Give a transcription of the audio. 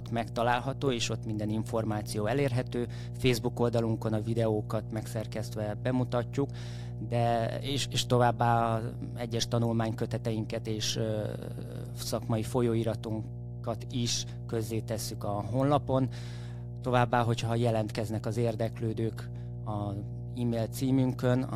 megtalálható, és ott minden információ elérhető. Facebook oldalunkon a videókat megszerkesztve bemutatjuk, de és, és továbbá egyes tanulmányköteteinket és ö, szakmai folyóiratunkat is közzétesszük a honlapon. Továbbá, hogyha jelentkeznek az érdeklődők, e-mail címünkön,